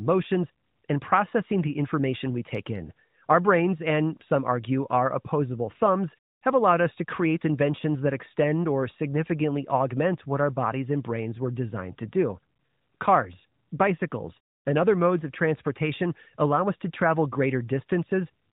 emotions, and processing the information we take in. Our brains, and some argue our opposable thumbs, have allowed us to create inventions that extend or significantly augment what our bodies and brains were designed to do. Cars, bicycles, and other modes of transportation allow us to travel greater distances